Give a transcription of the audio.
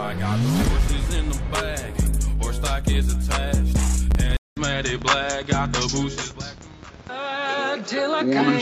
I got horses in the bag, horse stock is attached. Head is matted black, got the boosters black. Uh, till I can't